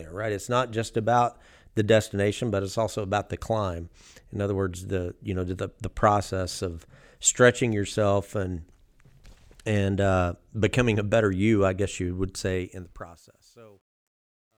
there. Right? It's not just about the destination, but it's also about the climb. In other words, the you know the the process of stretching yourself and and uh, becoming a better you, I guess you would say, in the process. So,